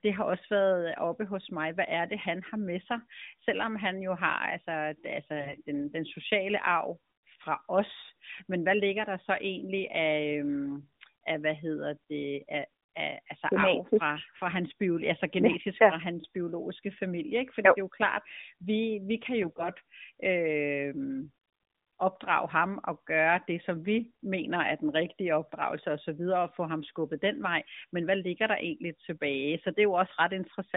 det har også været oppe hos mig, hvad er det han har med sig, selvom han jo har altså, altså den, den sociale arv fra os, men hvad ligger der så egentlig af, øhm, af hvad hedder det, af, af, altså genetisk. arv fra, fra hans bio, altså genetisk ja, ja. fra hans biologiske familie, ikke? Fordi jo. det er jo klart, vi, vi kan jo godt øh, opdrage ham og gøre det, som vi mener er den rigtige opdragelse og så videre, og få ham skubbet den vej, men hvad ligger der egentlig tilbage? Så det er jo også ret interessant